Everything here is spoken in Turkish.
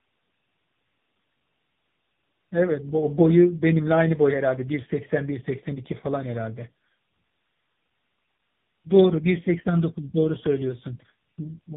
Evet bo- boyu benimle aynı boy herhalde 1.80 1.82 falan herhalde. Doğru 1.89 doğru söylüyorsun. Bu